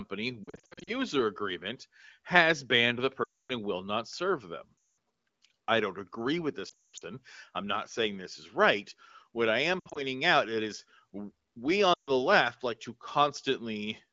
company with their user agreement, has banned the person and will not serve them. I don't agree with this person. I'm not saying this is right. What I am pointing out is we on the left like to constantly